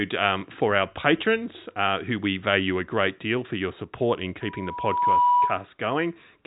um, for our patrons, uh, who we value a great deal for your support in keeping the podcast cast going.